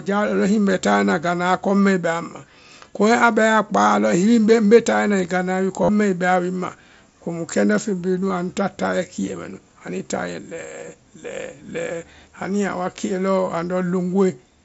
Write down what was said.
jáa, alɔ hiŋi wi ŋ bɛ tayɛ na gánáa kɔŋ mɛɛi bɛa ŋma, kɔŋɛ a bɛae a kpáa alɔ hiŋi wi mbe tayɛ na gánáa kɔŋ mɛɛi bɛa ŋ ma, komu kɛndɛ feŋ bhii nunu anu ta tayɛ kiiɛ mɛ nu, anuĩ tayɛ lɛɛ, lɛɛ, lɛɛ anu ya a wa kée loŋgoe.